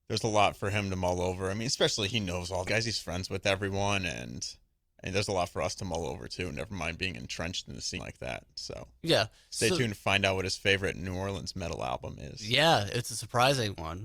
there's a lot for him to mull over. I mean, especially he knows all guys; he's friends with everyone, and and there's a lot for us to mull over too. Never mind being entrenched in the scene like that. So yeah, stay so, tuned to find out what his favorite New Orleans metal album is. Yeah, it's a surprising one,